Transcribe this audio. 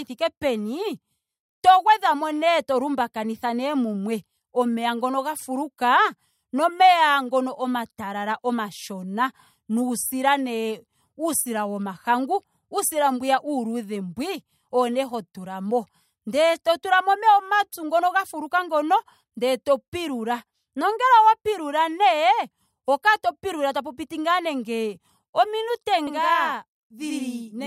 thike peni. to gwedhamo nee to lumbakanitha nee mumwe omeya ngono ga fuluka nomeya ngono omatalala omashona nuusila nee. uusila womahangu. uusila mbwiya uuludhe mbwii. owo nee hotulamo ndele to tulamo omeya omapyu ngono ga fulka ngono ndele to pilula. Nongele owa pilula nee. oho kala to pilula tapu piti ngaa nenge ominute ngaa dhili